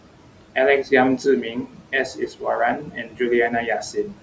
Alex Yam Ziming S Iswaran and Juliana Yasin